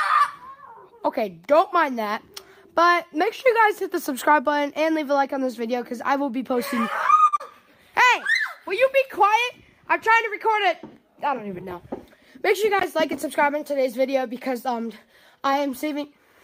okay, don't mind that. But make sure you guys hit the subscribe button and leave a like on this video because I will be posting. hey, will you be quiet? I'm trying to record it. I don't even know. Make sure you guys like and subscribe in today's video because um, I am saving.